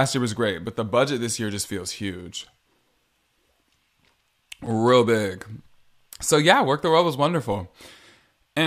last year was great, but the budget this year just feels huge. Real big. So, yeah, Werq the World was wonderful.